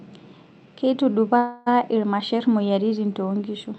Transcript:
Keitudupaa irmasher moyiaritin toonkishu.